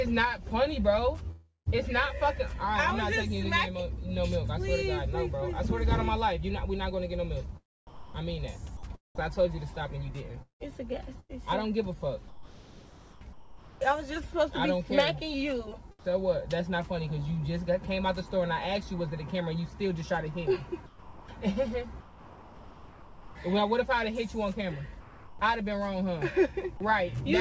is not funny, bro. It's not fucking. All right, I'm not taking you to get no, milk. I swear to God, no, bro. Please, I swear to God on my life, you not. We're not gonna get no milk. I mean that, cause I told you to stop and you didn't. It's a gas station. I don't give a fuck. I was just supposed to be smacking care. you. So what? That's not funny because you just got, came out the store and I asked you was it a camera and you still just tried to hit me. well, what if I had hit you on camera? I'd have been wrong, huh? right. you